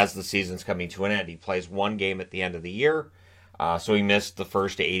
the season's coming to an end. He plays one game at the end of the year, uh, so he missed the first